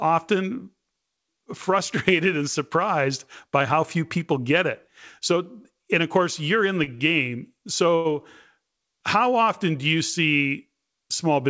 often frustrated and surprised by how few people get it. So, and of course, you're in the game. So, how often do you see small